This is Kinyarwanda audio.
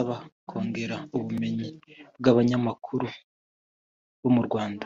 kongera ubumenyi bw’abanyamakuru bo mu Rwanda